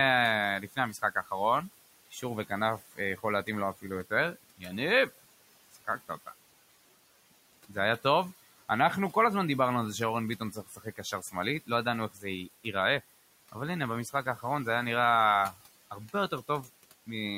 לפני המשחק האחרון. קישור וכנף אה, יכול להתאים לו אפילו יותר. יניב, שיחקת אותה. זה היה טוב. אנחנו כל הזמן דיברנו על זה שאורן ביטון צריך לשחק קשר שמאלי, לא ידענו איך זה ייראה, אבל הנה, במשחק האחרון זה היה נראה הרבה יותר טוב